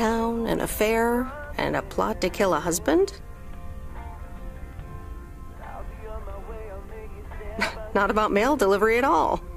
town, an affair, and a plot to kill a husband? Not about mail delivery at all.